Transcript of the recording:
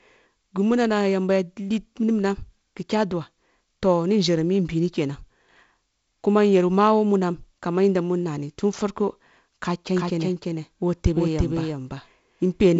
ghe mu na na yamba ya li ni minam ghi kya dua toh ni njere min bi ni kenan kuma nyer ma woh munam kaman yanda mun nnani tun farko ka ken kene woh tebe yamba in penina